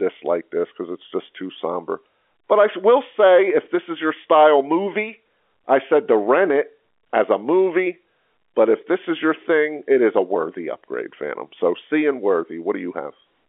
disc like this because it's just too somber. But I will say, if this is your style movie, I said to rent it as a movie. But if this is your thing, it is a worthy upgrade, Phantom. So C and worthy. What do you have?